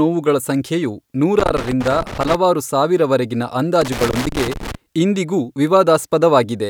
ಸಂಖ್ಯೆಯು ನೂರಾರರಿಂದ ಹಲವಾರು ಸಾವಿರವರೆಗಿನ ಅಂದಾಜುಗಳೊಂದಿಗೆ ಇಂದಿಗೂ ವಿವಾದಾಸ್ಪದವಾಗಿದೆ.